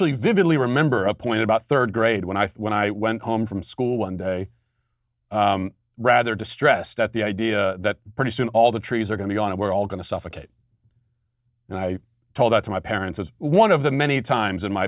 vividly remember a point about third grade when I when I went home from school one day, um, rather distressed at the idea that pretty soon all the trees are going to be gone and we're all going to suffocate. And I told that to my parents. It's one of the many times in my